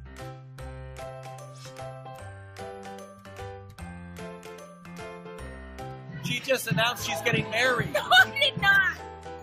She just announced she's getting married. No, I did not.